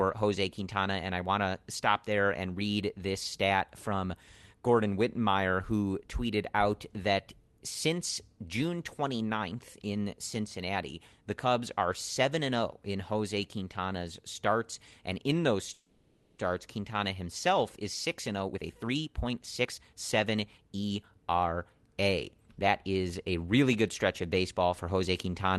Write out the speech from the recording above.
Jose Quintana. And I want to stop there and read this stat from. Gordon Wittenmyer, who tweeted out that since June 29th in Cincinnati, the Cubs are 7 0 in Jose Quintana's starts. And in those starts, Quintana himself is 6 0 with a 3.67 ERA. That is a really good stretch of baseball for Jose Quintana